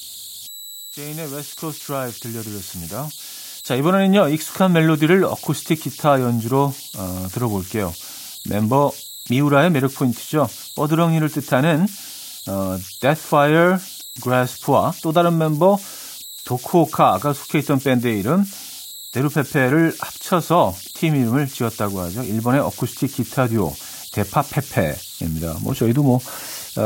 제인의 West Coast Drive 들려드렸습니다. 자, 이번에는요, 익숙한 멜로디를 어쿠스틱 기타 연주로 어, 들어볼게요. 멤버 미우라의 매력 포인트죠. 뻐드렁이를 뜻하는 어, Deathfire Grasp와 또 다른 멤버 도쿠오카가 속해 있던 밴드의 이름 데루페페를 합쳐서 팀 이름을 지었다고 하죠. 일본의 어쿠스틱 기타 듀오 데파페페입니다. 뭐 저희도 뭐